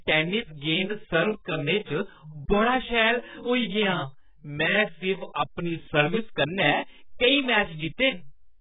Tennis गेंद serve करने च बड़ा शैल होई गेआ आं। में सिर्फ अपनी सर्विस कन्नै केईं मैच जित्ते न।